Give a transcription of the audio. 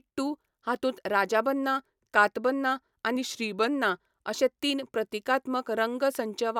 हातूंत राजाबन्ना, कातबन्ना आनी श्रीबन्ना अशे तीन प्रतिकात्मक रंग संच